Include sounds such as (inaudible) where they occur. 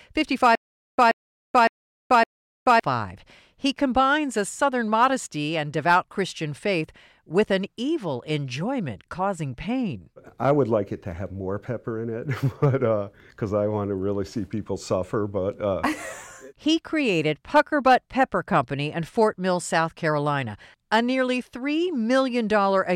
55 five. He combines a southern modesty and devout Christian faith with an evil enjoyment causing pain. I would like it to have more pepper in it, because (laughs) uh, I want to really see people suffer, but. Uh... (laughs) he created Puckerbutt Pepper Company in Fort Mill, South Carolina, a nearly $3 million a